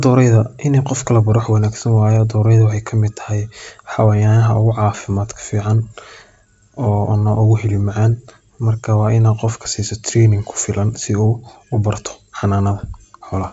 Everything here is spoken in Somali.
doreyda in qofka labaro aad aayeey ufican tahay aad ayeey u hilib macaan tahay waa mujin